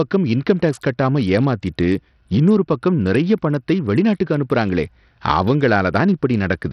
ஒருபக்கம் income tax கட்டாம ஏமாத்திட்டு இன்னொரு பக்கம் நிறைய பணத்தை வெளிநாட்டுக்கு அனுப்புறாங்களே அவங்ளால தான் இப்படி நடக்குது